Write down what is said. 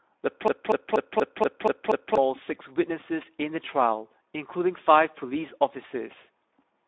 the call six witnesses in the trial including five police officers